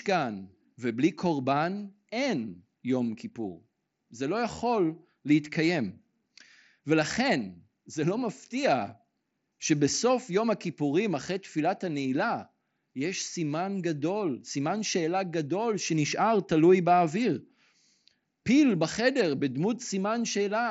משכן ובלי קורבן אין יום כיפור. זה לא יכול להתקיים. ולכן זה לא מפתיע שבסוף יום הכיפורים אחרי תפילת הנעילה יש סימן גדול, סימן שאלה גדול שנשאר תלוי באוויר. פיל בחדר בדמות סימן שאלה